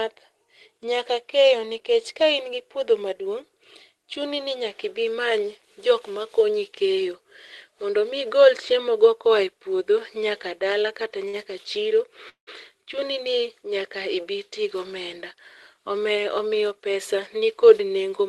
nyaka keyo nikech ka in gi puodho maduong', chuni ni nyakibimany jok makonyi keyo, mondi mi igol chiemo go koa e puodho nyaka dala kata nyaka chiro chuni ni nyaka ibiti gomenda. Omeyo omiyo pesa nikod nengo